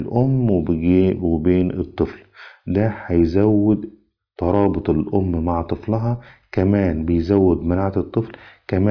الأم وبين الطفل ده هيزود ترابط الأم مع طفلها كمان بيزود مناعة الطفل كمان